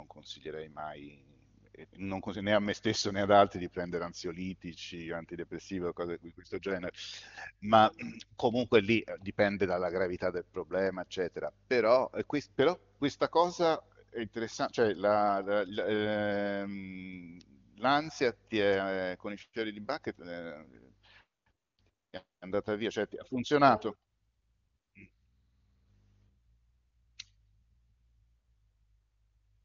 consiglierei mai non consiglio né a me stesso né ad altri di prendere ansiolitici, antidepressivi o cose di questo genere, ma comunque lì eh, dipende dalla gravità del problema, eccetera. Però, eh, quest- però questa cosa è interessante, cioè la- la- la- ehm, l'ansia ti è- eh, con i fiori di Bach eh, è andata via, cioè ti- ha funzionato. Mm.